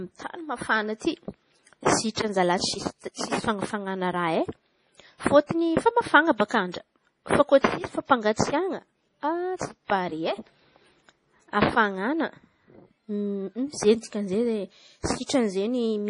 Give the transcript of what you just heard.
amy tan̈y mafana aty sitrany zalahy tsisy tsisy fanafanana raha e. Fôtony efa mafana baka andra fô kô tsisy fampangatsiahana tsy pare e. Hafanana zey dikany zey sitrany izen̈y